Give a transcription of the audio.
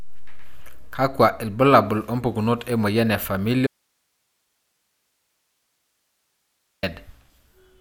Kakwa ilbulabul ompukunot emoyian e Familial head?